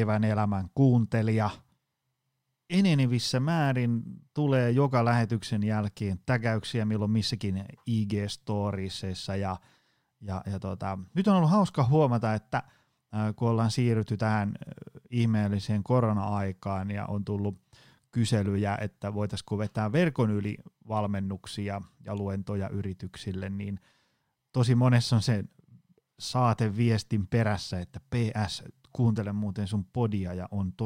elämän kuuntelija. Enenevissä määrin tulee joka lähetyksen jälkeen täkäyksiä milloin missäkin IG-storiseissa ja, ja, ja tota, nyt on ollut hauska huomata, että äh, kun ollaan siirrytty tähän äh, ihmeelliseen korona-aikaan ja on tullut kyselyjä, että voitaisiinko vetää verkon yli valmennuksia ja luentoja yrityksille, niin tosi monessa on se viestin perässä, että PS, kuuntele muuten sun podia ja on